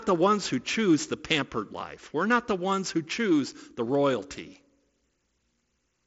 the ones who choose the pampered life. We're not the ones who choose the royalty.